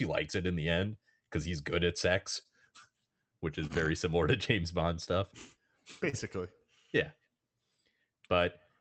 likes it in the end because he's good at sex, which is very similar to James Bond stuff. Basically. Yeah. But,